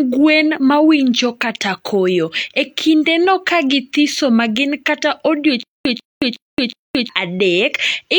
gwen ma winjo kata koyo. E kinde no ka githiso ma gin kata odiochienge adek,